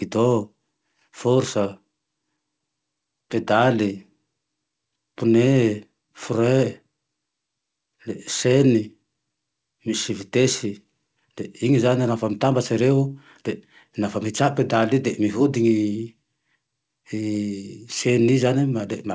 guidon, fourche a, pedaly, pone, frein, le chaine, misy vitesy. De iny zane lafa mitambatsy reny, de lafa hitsahy pedaly iny de mihodiny i chaine i zane ma- le